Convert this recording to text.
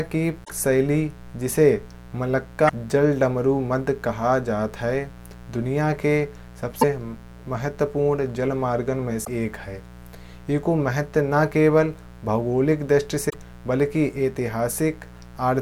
की शैली जिसे मलक्का जल धमुरुमध कहा जाता है। दुनिया के सबसे महत्वपूर्ण जलमार्गों में एक है। इसका महत्व न केवल भौगोलिक दृष्टि से बल्कि ऐतिहासिक,